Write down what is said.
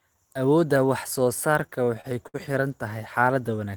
Awoodda wax-soo-saarku waxay ku xiran tahay xaaladaha